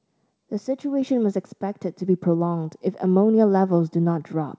the situation was expected to be prolonged if ammonia Levels do not drop